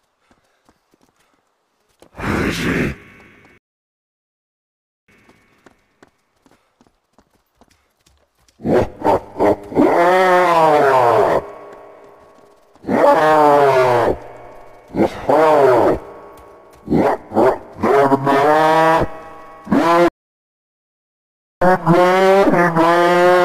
おいしいわっわ